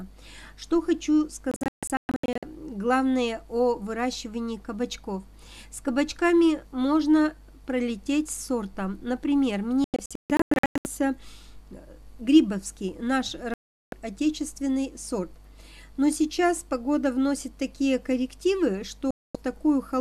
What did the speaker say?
Что хочу сказать самое главное о выращивании кабачков. С кабачками можно пролететь с сортом. Например, мне всегда нравился э, грибовский, наш родной отечественный сорт. Но сейчас погода вносит такие коррективы, что такую